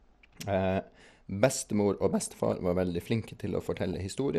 Bestemor og bestefar var veldig flinke til å fortelle historier.